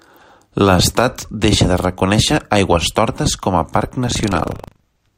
L'Estat deixa de reconèixer Aigüestortes com a parc nacional.